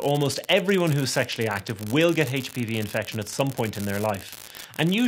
almost everyone who is sexually active will get HPV infection at some point in their life, and